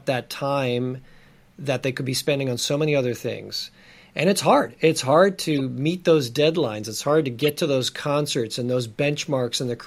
that time that they could be spending on so many other things. And it's hard. It's hard to meet those deadlines. It's hard to get to those concerts and those benchmarks in the